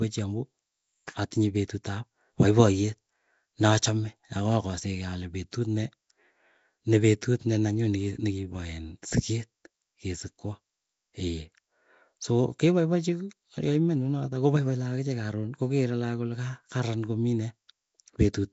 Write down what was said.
amuu atinye petut ap poipoyet nechame akakosekei alee petut ne nepetut nenenyuu nekipo iin siket kesikwoo, so kepoipochi, yaimen kunotok kopaipai laakakichek karoon kokere lakook kole kaa kararan komii